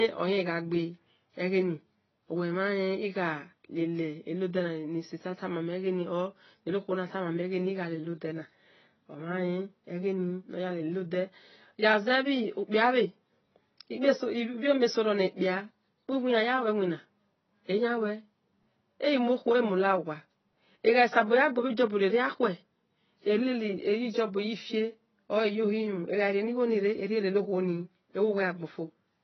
oyanghi gha gbe egheni owel eghini imhanle igha lele-ono de ni sister tamame egheni or nenokhuo na- tamame egheni igha lenonodena omhan len egheni nor yar lelenode ya ze- bhi-okpia bhe- ibhioma so bhe ronia wil weke yalue iwinu eyan lue ighi muo-khuo emu lawowu egha sabaya gbo bhi job ri ere akhue eyi job eyi fie or eyi-ohilumhon eghai yarie ni-ghoni re erie ne nokhuo ni ewowel agbonfo.